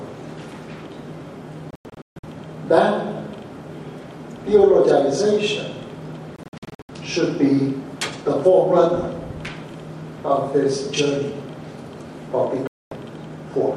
That theologization should be the forerunner of this journey of becoming poor.